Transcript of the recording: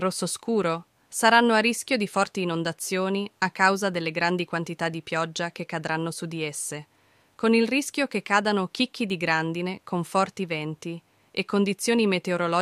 rosso scuro saranno a rischio di forti inondazioni a causa delle grandi quantità di pioggia che cadranno su di esse, con il rischio che cadano chicchi di grandine con forti venti e condizioni meteorologiche